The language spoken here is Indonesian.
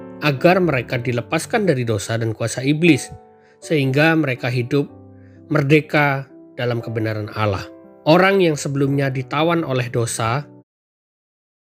agar mereka dilepaskan dari dosa dan kuasa iblis, sehingga mereka hidup merdeka dalam kebenaran Allah. Orang yang sebelumnya ditawan oleh dosa dan ditawan